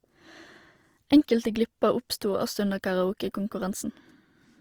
Enkelte glipper oppstod også under karaoke-konkurransen.